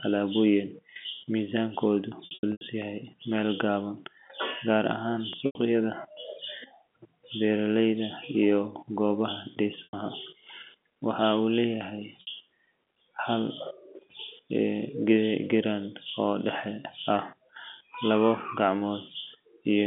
alaabooyinka miisaankoodu culus yahay meel gaaban, gaar ahaan suuqyada, beeralayda, iyo goobaha dhismaha. Waxa uu leeyahay hal giraan oo dhexe ah, labo gacmood iyo